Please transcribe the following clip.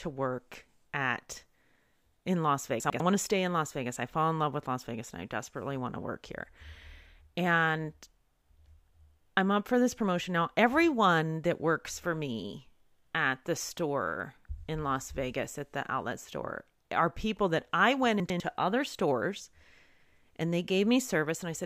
to work at in Las Vegas. I want to stay in Las Vegas. I fall in love with Las Vegas and I desperately want to work here. And I'm up for this promotion now. Everyone that works for me at the store in Las Vegas at the outlet store are people that I went into other stores and they gave me service and I said,